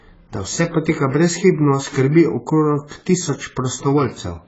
Da vse poteka brezhibno, skrbi okrog tisoč prostovoljcev.